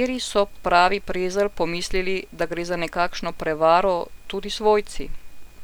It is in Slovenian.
so, pravi Prezelj, pomislili, da gre za nekakšno prevaro, tudi svojci.